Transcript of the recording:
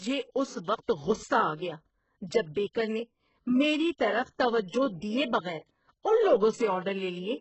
مجھے اس وقت غصہ آ گیا جب بیکر نے، میری طرف توجہ دیے بغیر، ان لوگوں سے آرڈر لے لیے